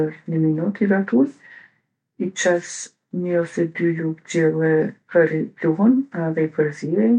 ni minut i gatuj. I qes nji ose dy lugë gjelle kërri pluhin edhe i përziej,